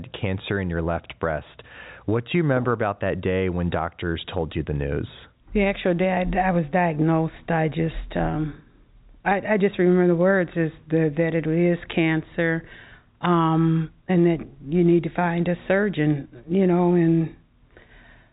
cancer in your left breast. What do you remember about that day when doctors told you the news? The actual day I, I was diagnosed, I just, um, I, I, just remember the words is the, that it is cancer, um, and that you need to find a surgeon, you know, and.